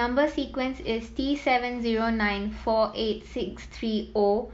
number sequence is T seven zero nine four eight six three O